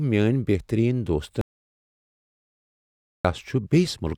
میٚٲنۍ بہترین دوستن تس چھٗ بیٚیس مٗلكس